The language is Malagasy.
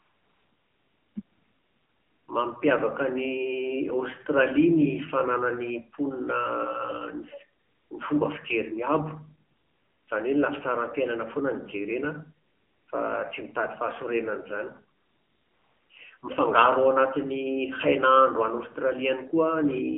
Mampiavaka an'i Aostralia ny fananan'ny mponina ny f-fomba fijery miabo, izany hoe ny lafintsaram-piainana foana no jerena an, fa tsy mitady fahasorenana izany. Mifangaro ao anatin'ny hainahandro any Aostralia ihany koa an, ny